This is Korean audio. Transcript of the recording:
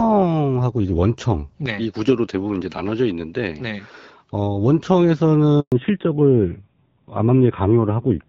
하청하고 이제 원청 네. 이 구조로 대부분 이제 나눠져 있는데 네. 어, 원청에서는 실적을 암암리에 강요를 하고